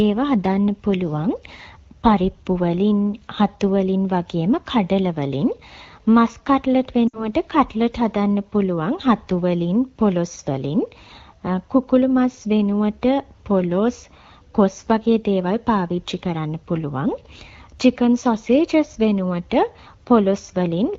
ඒවා හදන්න පුළුවන් පරිප්පු වලින්, හතු වලින් වගේම කඩල වලින්. මස් කට්ලට් වෙනුවට කට්ලට් හදන්න පුළුවන් හතු වලින්, පොලොස් වලින්. කුකුළු මස් වෙනුවට පොලොස්, කොස් වගේ දේවල් පාවිච්චි කරන්න පුළුවන්. චිකන් සොසේජස් වෙනුවට පොලොස් වලින්